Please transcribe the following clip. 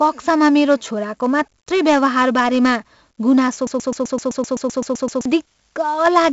कक्षामा मेरो छोराको मात्रै व्यवहारबारेमा गुनासो दिक्क